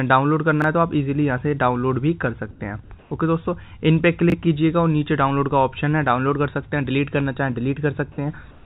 download करना है तो आप इजीली यहाँ से डाउनलोड भी कर सकते हैं ओके दोस्तों इन पर क्लिक कीजिएगा और नीचे डाउनलोड का ऑप्शन है डाउनलोड कर सकते हैं डिलीट करना चाहें डिलीट कर सकते हैं ओके